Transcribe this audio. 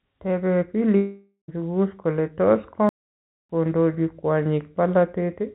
Teebe Phillys Njugush kole tos koomuch kondochi kwonyik polatet ii?